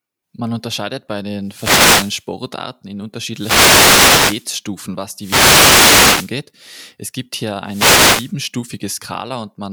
Man unterscheidet bei den verschiedenen Sportarten in unterschiedliche Komplexitätsstufen, was die Visualisierung angeht. Es gibt hier eine siebenstufige Skala und